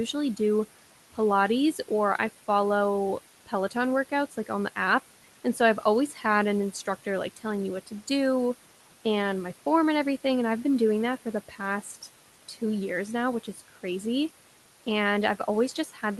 usually do Pilates or I follow Peloton workouts like on the app. And so I've always had an instructor like telling me what to do and my form and everything. And I've been doing that for the past two years now, which is crazy. And I've always just had